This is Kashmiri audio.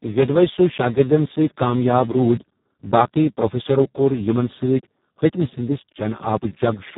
یو٘دوے سُہ شٲگِردن سۭت کامیاب روٗد، باقی پروفیسرو کوٚر یِمن سۭتی ہِتمہِ سندِس چنہٕ آبہٕ جگ